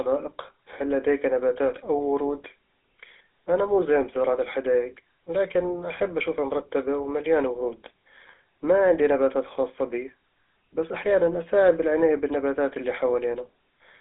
الحدائق؟ هل لديك نباتات أو ورود؟ أنا مو زين بزراعة الحدايق، لكني أحب أشوفها مرتبة ومليانة ورود ما عندي نباتات خاصة بي، بس أحيانًا أساعد بالعناية بالنباتات اللي حوالينا